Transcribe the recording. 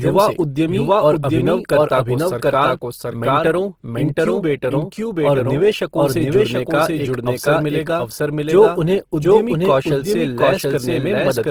से युवा उद्यमी और अभिनवकर्ता को सरकार, मेंटरों, इन्क्यूबेटरों और निवेशकों से जुड़ने का एक अवसर मिलेगा, जो उन्हें उद्यमी कौशल से लैस